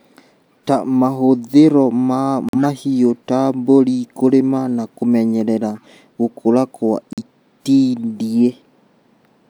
ta mahũthĩro ma mahiũ ta mbũri kũrĩma na kũmenyerera gũkũra Kwa itindiĩ